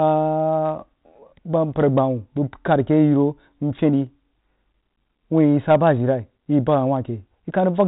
bah mpər, agbawuh bah bəi kahd ake yi ro nfen yi wuun yi sah bah ajilai yi kəin rig bag hah wahke yi kah rig vak